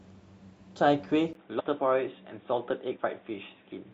Chai Kueh Lobster Porridge and salted egg fried fish skin